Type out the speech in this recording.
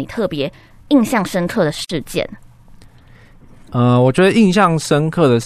你特别印象深刻的事件？呃，我觉得印象深刻的